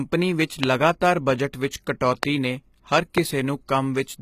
company ਵਿੱਚ ਲਗਾਤਾਰ budget ਵਿੱਚ ਕਟੌਤੀ ਨੇ ਹਰ ਕਿਸੇ ਨੂੰ ਕੰਮ ਵਿੱਚ